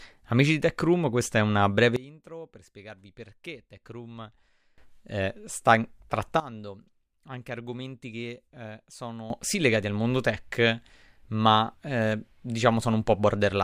Amici di Tech Room, questa è una breve intro per spiegarvi perché Tech Room eh, sta trattando anche argomenti che eh, sono sì legati al mondo tech, ma eh, diciamo sono un po' borderline.